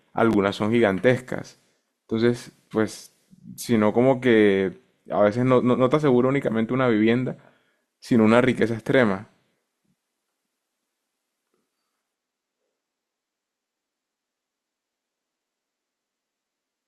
algunas son gigantescas. Entonces, pues, sino como que a veces no, no, no te asegura únicamente una vivienda, sino una riqueza extrema.